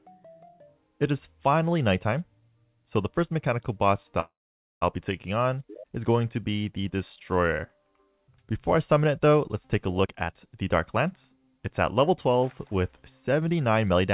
It is finally nighttime, so the first mechanical boss that I'll be taking on is going to be the Destroyer. Before I summon it though, let's take a look at the Dark Lance. It's at level 12 with 79 melee